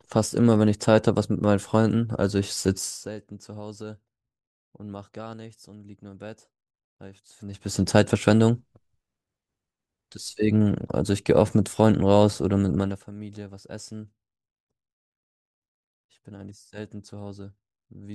fast immer, wenn ich Zeit habe, was mit meinen Freunden. Also ich sitze selten zu Hause und mache gar nichts und lieg nur im Bett. Weil ich- Das finde ich ein bisschen Zeitverschwendung. Deswegen, also ich gehe oft mit Freunden raus oder mit meiner Familie was essen. Ich bin eigentlich selten zu Hause. Wie